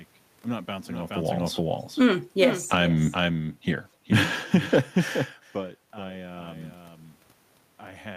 like I'm not bouncing off the walls. Mm, yes. I'm here. but I um I